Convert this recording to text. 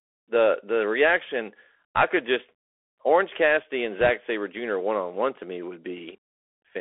the the reaction. I could just Orange Cassidy and Zack Sabre Jr. one on one to me would be